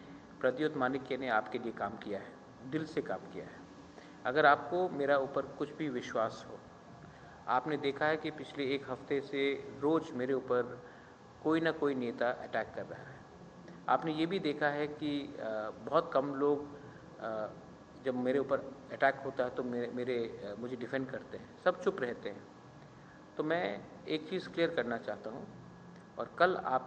प्रद्योत मानिक्य ने आपके लिए काम किया है दिल से काम किया है अगर आपको मेरा ऊपर कुछ भी विश्वास हो आपने देखा है कि पिछले एक हफ्ते से रोज़ मेरे ऊपर कोई ना कोई नेता अटैक कर रहा है आपने ये भी देखा है कि बहुत कम लोग जब मेरे ऊपर अटैक होता है तो मेरे मेरे मुझे डिफेंड करते हैं सब चुप रहते हैं तो मैं एक चीज़ क्लियर करना चाहता हूँ और कल